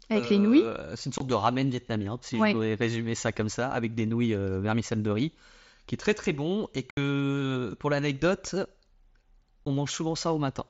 Avec les nouilles euh, C'est une sorte de ramen vietnamien, si vous je résumer ça comme ça, avec des nouilles vermicelles de riz, qui est très très bon et que, pour l'anecdote, on mange souvent ça au matin